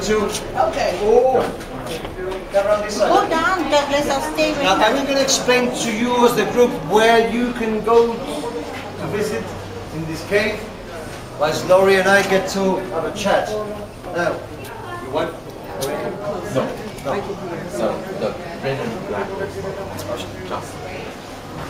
to... Okay. Oh. Go down, Douglas, I'll stay with Now, I'm going to explain to you as the group where you can go to visit in this cave, whilst Laurie and I get to have a chat. Now, You want? No. No. So the red and Black. Oh,